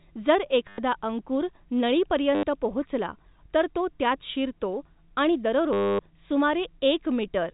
जर एखादा अंकुर नळीपर्यंत पोहोचला, तर तो त्यात शिरतो आणि दररोज सुमारे एक मिटर